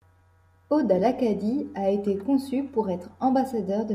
Ode à l'Acadie a été conçu pour être ambassadeur de la